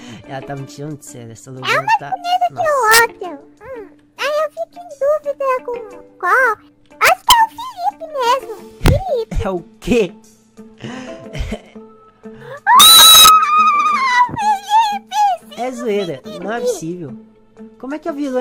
Ela tá me tirando de sério, né? essa Lobinha É uma tá... bonita que o outro. Hum, aí eu fico em dúvida com qual. Acho que é o Felipe mesmo, Felipe. É o quê? não é possível. Como é que a Vila